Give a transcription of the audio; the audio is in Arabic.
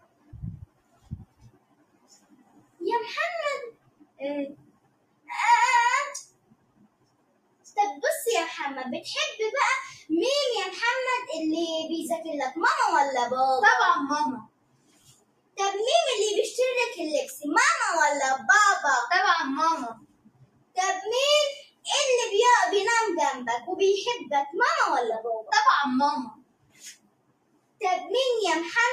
يا محمد إيه؟ آه. طب بص يا محمد بتحب بقى مين يا محمد اللي بيذاكر لك ماما ولا بابا؟ طبعا ماما وبيحبك ماما ولا بابا طبعا ماما طب مين يا محمد